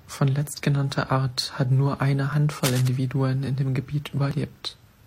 Von letztgenannter Art hat nur eine Handvoll Individuen in dem Gebiet überlebt.